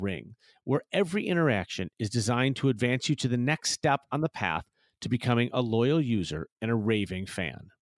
Ring, where every interaction is designed to advance you to the next step on the path to becoming a loyal user and a raving fan.